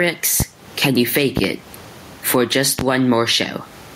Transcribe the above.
lyrics Can you fake it, for just one more show?